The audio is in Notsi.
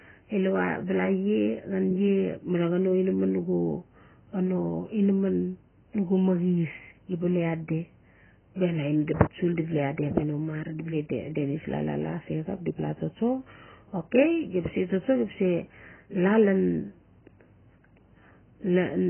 ilawa bla ie xhan ie male xhan no inaman nugu maxis di ba le adi bia no aina di ba tsul diba le adi abia no marang di bale dianis la-la-la ase xap si ba la tsotso okay gita ba se tsotso gita ba se la lan